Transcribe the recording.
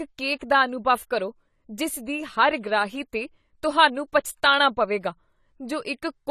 cake ਦਾ ਅਨੁਭਵ ਕਰੋ ਜਿਸ ਦੀ ਹਰ ਗ੍ਰਾਹੀ 'ਤੇ ਤੁਹਾਨੂੰ ਪਛਤਾਣਾ ਪਵੇਗਾ, ਜੋ ਇੱਕ